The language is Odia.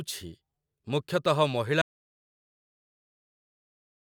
ହେଉଛି ମୁଖ୍ୟତଃ ମହିଳାମାନଙ୍କ